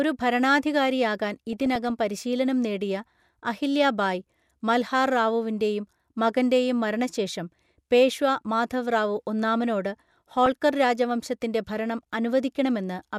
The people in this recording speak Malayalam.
ഒരു ഭരണാധികാരിയാകാൻ ഇതിനകം പരിശീലനം നേടിയ അഹില്യ ബായി, മൽഹാർ റാവുവിൻ്റെയും മകൻ്റെയും മരണശേഷം പേഷ്വാ മാധവ് റാവു ഒന്നാമനോട് ഹോൾക്കർ രാജവംശത്തിൻ്റെ ഭരണം അനുവദിക്കണമെന്ന്